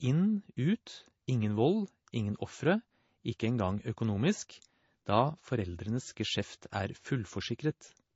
inn, ut, ingen vold, ingen ofre, ikke engang økonomisk, da foreldrenes geskjeft er fullforsikret.